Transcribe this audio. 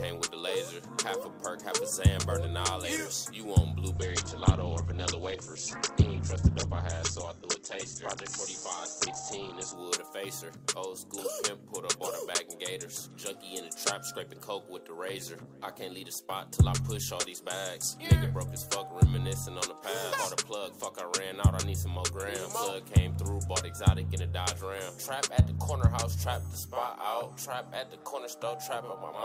came with the laser. Half a perk, half a xan burning all layers. You want blueberry gelato or vanilla wafers? You ain't trust the dope I had, so I threw a taster. Project 4516, this wood effacer. Old school pimp put up on the bag and gators. Junkie in the trap, scraping coke with the razor. I can't leave the spot till I push all these bags. Nigga broke as fuck, reminiscing on the past. Bought a plug, fuck, I ran out, I need some more grams. Plug came through, bought exotic in a Dodge Ram. Trap at the corner house, trap the spot out. Trap at the corner store, trap Trap at my